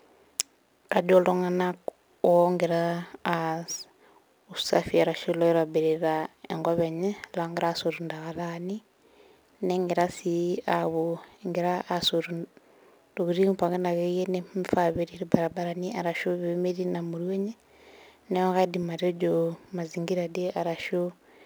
iltunganak oogira aas usafi ashu looitobirita. enkop enye. loogira aasotu ntakitakani. negira sii aapuo egira aasotu ntokitin pookin akeyie. nimifaa pee etii ilbarinarani. ashu nimifaa peetii Ina. murua enye. neeku kaidim atejo mazingira arashu